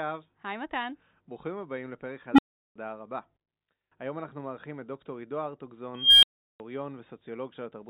אב. היי מתן. ברוכים הבאים לפרק חדש תודה רבה. היום אנחנו מארחים את דוקטור עידו ארטוגזון, היסטוריון וסוציולוג של התרבות